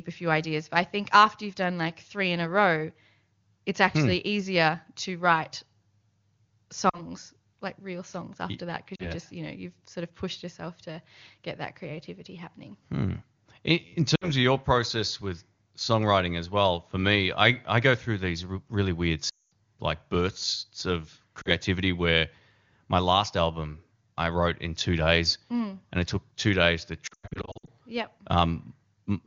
a few ideas. But I think after you've done like three in a row, it's actually hmm. easier to write songs like real songs after that because just you know you've sort of pushed yourself to get that creativity happening. Hmm. In, in, terms of your process with songwriting as well, for me, I I go through these r- really weird like bursts of creativity where my last album I wrote in two days, mm. and it took two days to track it all. Yep. Um, m-